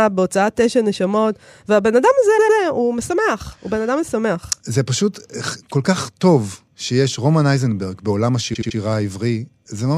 בהוצאת תשע נשמות, והבן אדם הזה הוא משמח, הוא בן אדם משמח. זה פשוט כל כך טוב. שיש רומן אייזנברג בעולם השירה העברי, זה